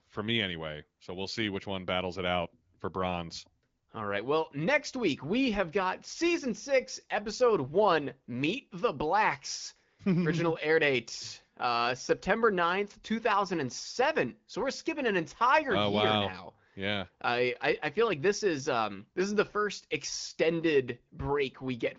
for me anyway. So we'll see which one battles it out for bronze. All right. Well, next week we have got season six, episode one, Meet the Blacks. Original air date uh, September 9th, 2007. So we're skipping an entire oh, year wow. now. Yeah. I, I, I, feel like this is um this is the first extended break we get